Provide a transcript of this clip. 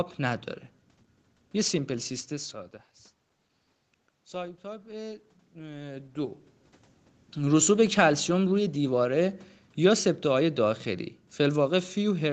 نداره یه سیمپل سیست ساده هست سایب تایپ دو رسوب کلسیوم روی دیواره یا سپتاهای داخلی فلواقع فیو